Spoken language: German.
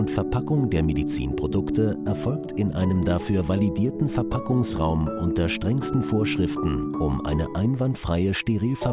Verpackung der Medizinprodukte erfolgt in einem dafür validierten Verpackungsraum unter strengsten Vorschriften, um eine einwandfreie Sterilverpackung